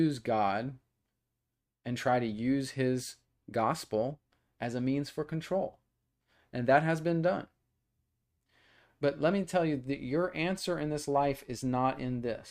God and try to use his gospel as a means for control. And that has been done. But let me tell you that your answer in this life is not in this.